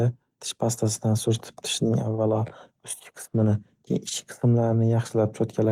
tish pastasidan surtib tishning avvalo ustki qismini, keyin ichki qismlarni yaxshilab cho'tkalash